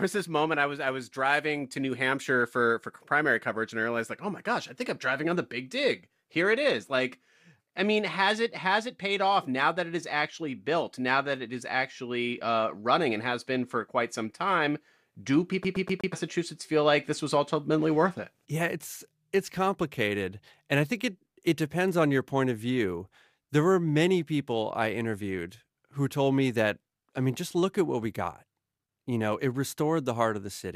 was this moment I was I was driving to New Hampshire for for primary coverage and I realized like, oh my gosh, I think I'm driving on the Big Dig. Here it is. Like, I mean, has it has it paid off now that it is actually built, now that it is actually uh, running and has been for quite some time? Do people Massachusetts feel like this was ultimately worth it? Yeah, it's it's complicated, and I think it it depends on your point of view. There were many people I interviewed who told me that I mean, just look at what we got you know, it restored the heart of the city.